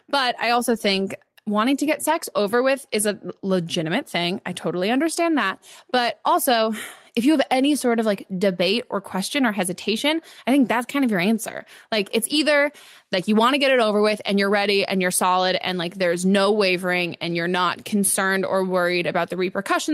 But I also think wanting to get sex over with is a legitimate thing. I totally understand that. But also, if you have any sort of like debate or question or hesitation, I think that's kind of your answer. Like it's either like you want to get it over with and you're ready and you're solid and like there's no wavering and you're not concerned or worried about the repercussions